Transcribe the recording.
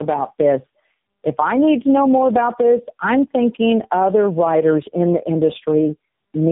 about this. If I need to know more about this, I'm thinking other writers in the industry